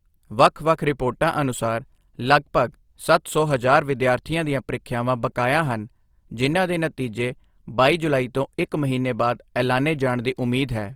ਵੱਖ ਵੱਖ ਰਿਪੋਰਟਾਂ ਅਨੁਸਾਰ, ਲਗਭਗ ਸੱਤ ਸੌ ਹਜ਼ਾਰ ਵਿਦਿਆਰਥੀਆਂ ਦੀਆਂ ਪ੍ਰੀਖਿਆਵਾਂ ਬਕਾਇਆ ਹਨ, ਜਿਨ੍ਹਾਂ ਦੇ ਨਤੀਜੇ ਬਾਈ ਜੁਲਾਈ ਤੋਂ ਇੱਕ ਮਹੀਨੇ ਬਾਅਦ ਐਲਾਨੇ ਜਾਣ ਦੀ ਉਮੀਦ ਹੈ।